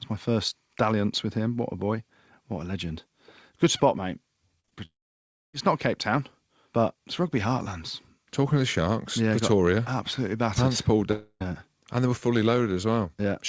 That's my first dalliance with him. What a boy! What a legend! Good spot, mate. Pretoria. it's not Cape Town, but it's rugby heartlands. Talking of the Sharks, yeah, Pretoria, absolutely battered. Pants pulled Yeah. And they were fully loaded as well. Yeah.